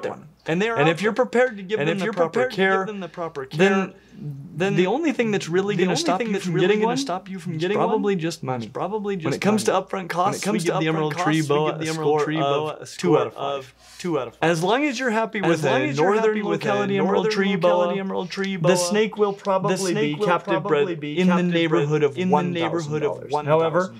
one. And they are out there. And if you're prepared to give them the proper care, then the only thing that's really going to stop you from getting one is probably just money. When it comes to upfront costs, we give the Emerald Tree Boa a score of 2 out of 5. As long as you're happy with a northern locality Emerald Tree Boa, the snake will probably be captive bred in the neighborhood of $1,000.